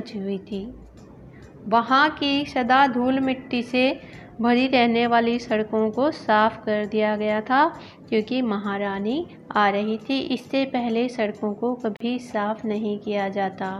मची हुई थी वहाँ की सदा धूल मिट्टी से भरी रहने वाली सड़कों को साफ कर दिया गया था क्योंकि महारानी आ रही थी इससे पहले सड़कों को कभी साफ नहीं किया जाता